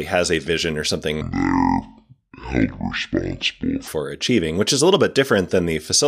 has a vision or something they're held responsible for achieving which is a little bit different than the